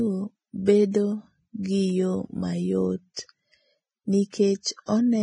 bedo gi yo mayot nikech